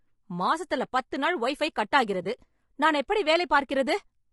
மாசத்துல பத்து நாள் வைபை கட் ஆகிறது. நான் எப்படி வேலை பார்க்கிறது?